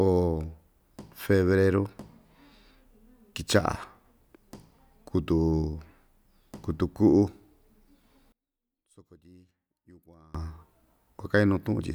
o febreru kichaꞌa kutu kutu kuꞌu soko tyi yukuan kuakaꞌin nuu tuꞌun tyi